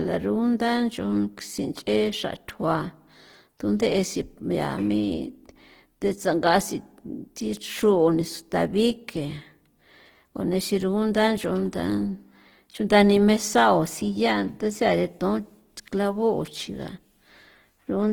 la rugunda nch'on sinch'e xra thjua nthunde'e yami thetsanga tsi thi xro o ne'e so tabique o ne'e xi rugunda ncho ntha chunda ni mesa o silla thi siria thon clavo o chiga rugunda